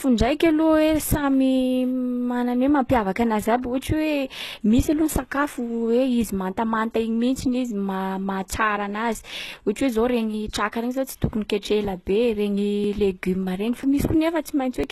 ndraiky aloha e samy imana ny hoe mampiavaka anazy aby. Ohatra hoe misy aloha ny sakafo hoe izy mantamanta iny mihitsiny izy ma- mahatsara anazy, ohatry hoe zao regny traka regny zao tsy tokony ketreha ela be, regny legumes regny. Fa misy koa nefa tsy maintsy hoe